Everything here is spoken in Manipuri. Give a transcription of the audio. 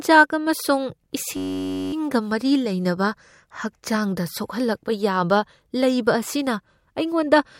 ꯆꯤꯟꯖꯥꯛ ꯑꯃꯁꯨꯡ ꯏꯁꯤꯡꯒ ꯃꯔꯤ ꯂꯩꯅꯕ ꯍꯛꯆꯥꯡꯗ ꯁꯣꯛꯍꯜꯂꯛꯄ ꯌꯥꯕ ꯂꯩꯕ ꯑꯁꯤꯅ ꯑꯩꯉꯣꯟꯗ